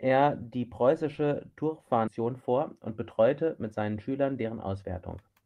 er die preußische Turfan-Expeditionen vor und betreute mit seinen Schülern deren Auswertung.